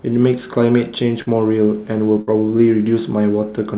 IT makes climate change more real and will probably reduce my water